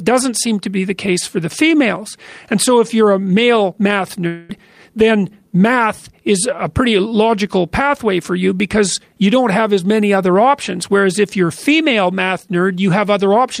doesn't seem to be the case for the females. And so if you're a male math nerd, then math is a pretty logical pathway for you because you don't have as many other options whereas if you're female math nerd you have other options